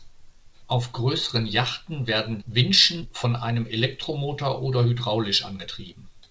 Auf größeren Yachten werden Winschen von einem Elektromotor oder hydraulisch angetrieben.